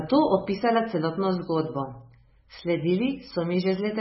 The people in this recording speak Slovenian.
nato opisala celotno zgodbo: "Sledili so mi že z